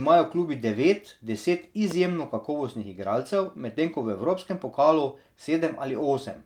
imajo klubi devet, deset izjemno kakovostnih igralcev, medtem ko v evropskem pokalu sedem ali osem.